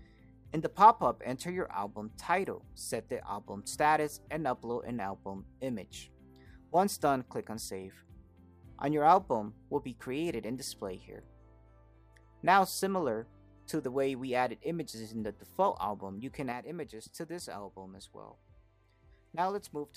In the pop-up, enter your album title, set the album status, and upload an album image. Once done, click on Save. On your album will be created and displayed here. Now similar to the way we added images in the default album, you can add images to this album as well. Now let's move to